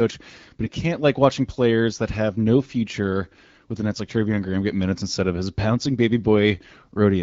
coach, but he can't like watching players that have no future with the Nets like Treveon Graham get minutes instead of his bouncing baby boy